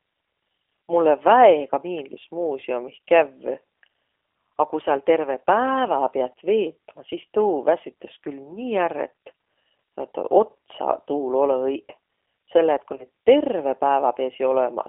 Mullõ väega miildüs muusõumih kävvüq, a ku sääl terve päävä piät veetmä, sis tuu väsütäs külh nii ärq, et otsa tuul olõ-õiq. Selle et ku nüüd terve päävä piäsiq olõma,